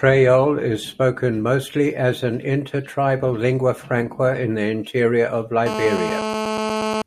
Kreyol is spoken mostly as an intertribal lingua franca in the interior of Liberia.